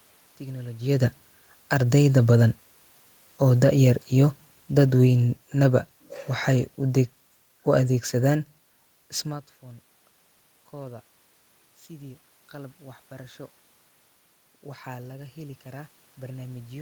tignoolajiyada. Arday badan oo da'yar iyo dad weynaba waxay u adeegsadaan smartphone-kooda sidii qalab waxbarasho. Waxaa laga heli karaa barnaamijyo